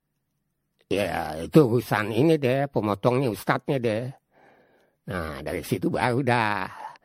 ya itu urusan ini deh, pemotongnye ustadnye deh. Nah, dari situ baru dah